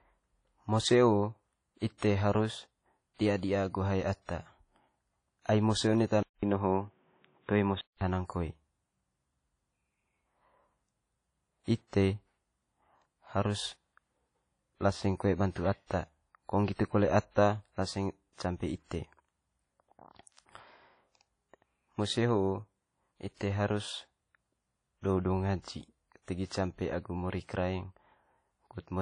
mose ho ite harus dia dia agu hae ata, ai mose one tana lino ho toe mose hanang koe. ite harus laseng koe bantu ata kong nggitu kole ata laseng campe ite. Mose ho ite harus, do do ngaji tegi campe agu mori kraeng kut